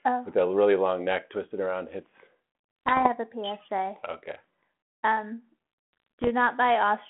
oh. with a really long neck twisted around. Hits. I have a PSA. Okay. Um, do not buy